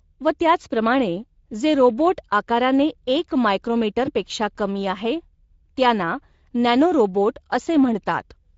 व त्याच प्रमाणे जे रोबोट् आकाराने एक मायक्रोमीटर पेक्षा कमी आहे त्याना नॅनोरोबोट असे म्हणतात.